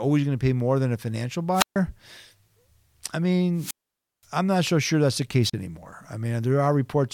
always going to pay more than a financial buyer. I mean, I'm not so sure that's the case anymore. I mean, there are reports